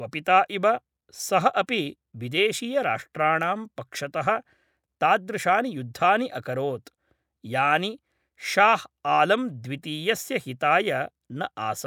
स्वपिता इव, सः अपि विदेशीयराष्ट्राणां पक्षतः तादृशानि युद्धानि अकरोत्, यानि शाह् आलम् द्वितीयस्य हिताय न आसन्।